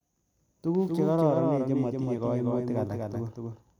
Tuguk che kararanen che matinye kaimutik alak tugul